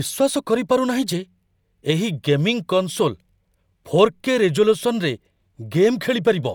ବିଶ୍ୱାସ କରିପାରୁ ନାହିଁ ଯେ ଏହି ଗେମିଂ କନ୍‌‌ସୋଲ୍‌ 4କେ ରିଜୋଲ୍ୟୁସନ୍‌‌ରେ ଗେମ୍‌ ଖେଳିପାରିବ!